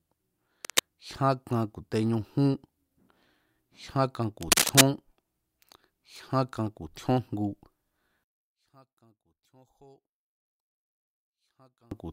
jyákan ku̱ teñujún, jyan kanku̱ tjíón, jyán kan ku̱ tjíónjngu, jyán kan ku̱ tjión jó, jyán kan ku̱